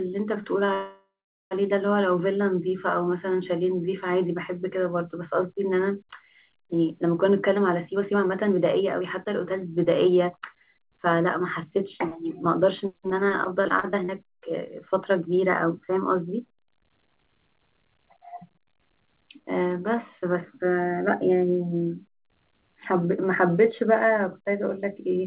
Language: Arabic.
اللي انت بتقول عليه ده اللي هو لو فيلا نظيفه او مثلا شاليه نظيف عادي بحب كده برضه بس قصدي ان انا يعني لما كنا بنتكلم على سيوه سيوه عامه بدائيه قوي حتى الاوتيلز بدائيه فلا ما حسيتش يعني ما اقدرش ان انا افضل قاعده هناك فتره كبيره او فاهم قصدي آه، بس بس آه، لا يعني حب ما حبيتش بقى كنت عايزه اقول لك ايه